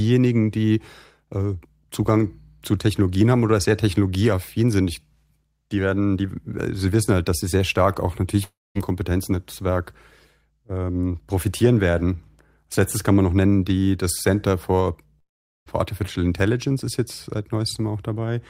diejenigen, die äh, Zugang zu Technologien haben oder sehr technologieaffin sind. Ich, die werden, die, sie wissen halt, dass sie sehr stark auch natürlich Kompetenznetzwerk ähm, profitieren werden. Als letztes kann man noch nennen, die, das Center for, for Artificial Intelligence ist jetzt seit neuestem auch dabei.